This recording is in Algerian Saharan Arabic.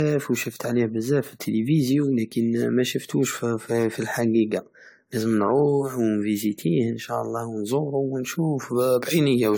وشفت عليه بزاف فلتليفيزيو ولكن مشفتوش ففف-الحقيقة لازم نروح ونفيزيتيه نشالله ونزور ونشوف بعيني